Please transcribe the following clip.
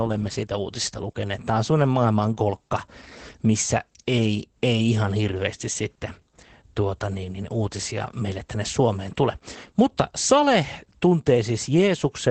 olemme siitä uutisista lukeneet. Tämä on sellainen maailman kolkka, missä ei, ei ihan hirveästi sitten tuota niin, niin uutisia meille tänne Suomeen tule. Mutta Sale tuntee siis Jeesuksen,